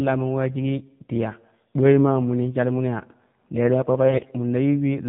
illa mun uleya shigi ti ya ɓooi maa munin shari munu ya teerei ƙoƙo ye nun ta yiu bi